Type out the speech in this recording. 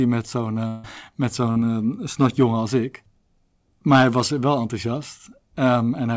hij met zo'n eh, met zo'n uh, snotjongen als ik? Maar hij was wel enthousiast. Ehm, en hij